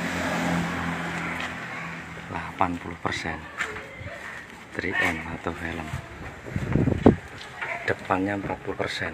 delapan persen 3M auto film depannya 40 persen